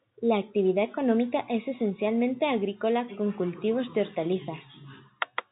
La actividad económica es esencialmente agrícola, con los cultivos de hortalizas.